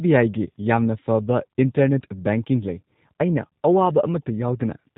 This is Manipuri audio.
ꯕꯤ. ꯑꯥꯏ. ꯒꯤ ꯌꯥꯝꯅ ꯐꯕ ꯏꯟꯇꯔꯅꯦꯠ ꯕꯦꯡꯀꯤꯡ ꯂꯩ꯫ ꯑꯩꯅ ꯑꯋꯥꯕ ꯑꯃꯠꯇ ꯌꯥꯎꯗꯅ